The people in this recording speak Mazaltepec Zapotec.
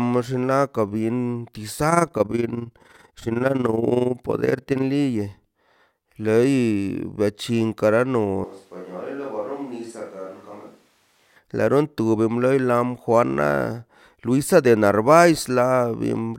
mxaḻaka byen tisaka byen xinlano poderte liye ḻei betchin karano españolə el baron misakan kame la ron tu bemb ḻe iḻa juana luisa de narvais ḻa bi